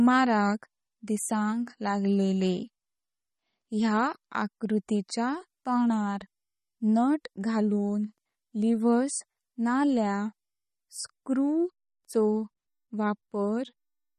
सुमारांक डिसांक लागलेले। ह्या आकृतिच्या तोंडार नट घालुन लिव्हर्स नल्या स्क्रूचो वापर